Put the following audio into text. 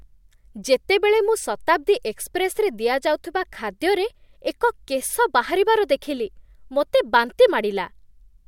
ଯେତେବେଳେ ମୁଁ ଶତାବ୍ଦୀ ଏକ୍ସପ୍ରେସ୍ରେ ଦିଆଯାଉଥିବା ଖାଦ୍ୟରେ ଏକ କେଶ ବାହାରିବାର ଦେଖିଲି, ମୋତେ ବାନ୍ତି ମାଡ଼ିଲା